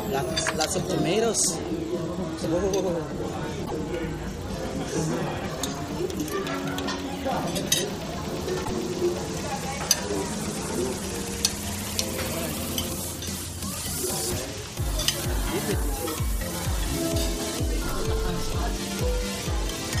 some tomatoes.